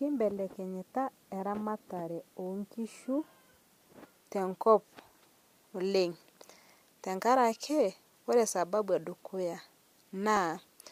kimbelekinyita eramatare enkishuu tenkop oleng tankarakee kore sababu edukuya naa